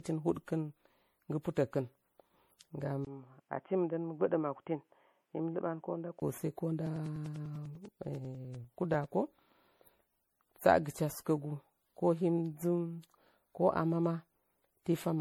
pɨtin hudkin nggɨ. putakɨn gam achi mɨndan mə gbəɗə makutin him lɨsan ko nda kose ko nda udako tsagɨcha sɨkagu ko him dzu ko amama ti fa